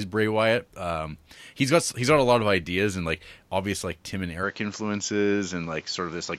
Bray Wyatt, um, he's got he's got a lot of ideas and like obvious like Tim and Eric influences and like sort of this like